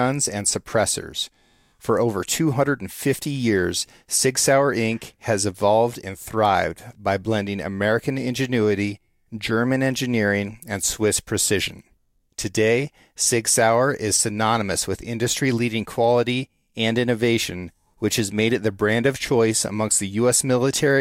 guns, and suppressors. For over 250 years, Sig Sauer Inc. has evolved and thrived by blending American ingenuity, German engineering, and Swiss precision. Today, Sig Sauer is synonymous with industry leading quality and innovation, which has made it the brand of choice amongst the U.S. military